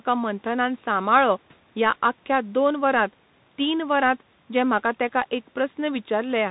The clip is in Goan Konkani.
मंथनान सांमाळ्ळो ह्या आख्ख्या दोन वरांत तीन वरांत जें म्हाका तेका एक प्रस्न विचारले